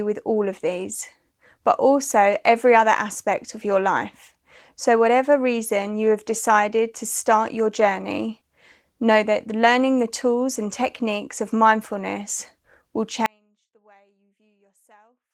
with all of these, but also every other aspect of your life. So, whatever reason you have decided to start your journey, know that learning the tools and techniques of mindfulness will change